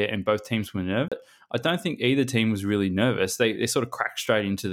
and both teams were nervous, but I don't think either team was really nervous. They, they sort of cracked straight into